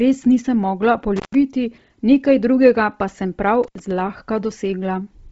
res nisem mogla poljubiti, nekaj drugega pa sem prav zlahka dosegla.